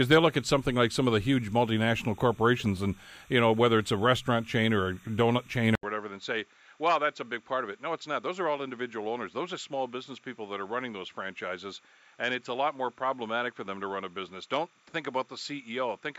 they look at something like some of the huge multinational corporations and, you know, whether it's a restaurant chain or a donut chain or whatever, then say, "Well, that's a big part of it. No, it's not. Those are all individual owners. Those are small business people that are running those franchises, and it's a lot more problematic for them to run a business. Don't think about the CEO. Think